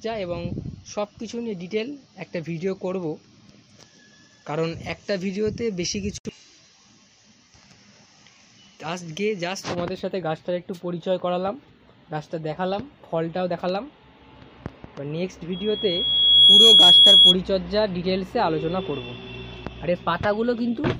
এবং সব কিছু নিয়ে ডিটেল একটা ভিডিও করব কারণ একটা ভিডিওতে বেশি কিছু আজকে জাস্ট তোমাদের সাথে গাছটার একটু পরিচয় করালাম গাছটা দেখালাম ফলটাও দেখালাম নেক্সট ভিডিওতে পুরো গাছটার পরিচর্যা ডিটেলসে আলোচনা করব। আর এর পাতাগুলো কিন্তু